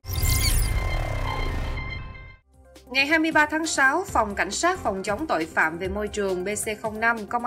Ngày 23 tháng 6, Phòng Cảnh sát phòng chống tội phạm về môi trường BC05 Công